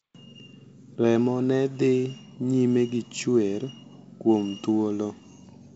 Remo ne dhi nyime gi chuer kuom thuolo,